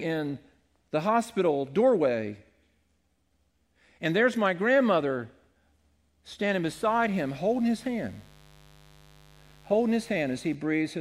in the hospital doorway, and there's my grandmother standing beside him, holding his hand, holding his hand as he breathes